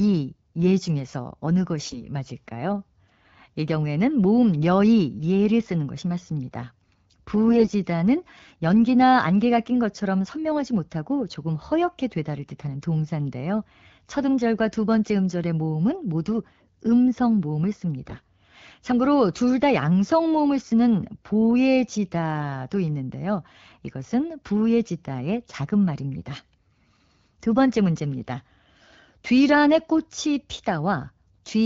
예 중에서 어느 것이 맞을까요? 이 경우에는 모음 여이, 예를 쓰는 것이 맞습니다. 부의지다는 연기나 안개가 낀 것처럼 선명하지 못하고 조금 허옇게 되다를 뜻하는 동사인데요. 첫 음절과 두 번째 음절의 모음은 모두 음성 모음을 씁니다. 참고로 둘 다 양성 모음을 쓰는 보의지다도 있는데요. 이것은 부의지다의 작은 말입니다. 두 번째 문제입니다. 뒤란에 꽃이 피다와